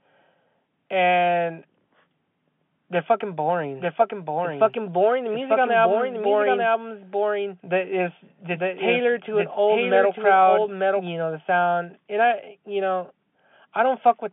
and they're fucking boring. It's fucking boring. The music on the album is boring. That is that's tailored to an old metal crowd, you know, the sound. And I you know, I don't fuck with